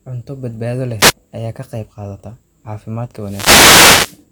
Cunto badbaado leh ayaa ka qayb qaadata caafimaadka wanaagsan ee jidhka.